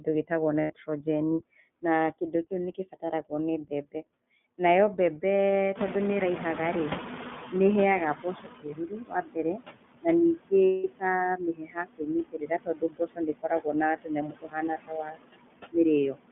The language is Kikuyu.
kĩndũ gĩĩtagwo Nitrogeni, na kĩndũ kĩu nĩ kĩbataragwo nĩ mbembe. Nayo mbembe tondũ nĩ ĩraihaga rĩ, nĩ ĩheaga mboco kĩĩruru wa mbere, na ningĩ ĩkamĩhe ha kwĩnyitĩrĩra tondũ mboco nĩ ĩkoragwo na tũnyamũ tũhana ta twa mĩrĩo.